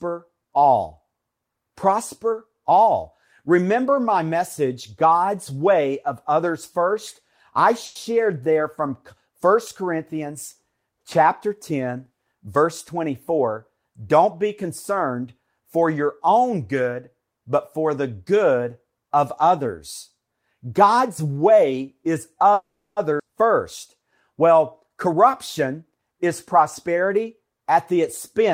all. Prosper all. Remember my message, God's way of others first. I shared there from First Corinthians chapter 10, verse 24 Don't be concerned for your own good, but for the good of others. God's way is others first. Well, corruption is prosperity at the expense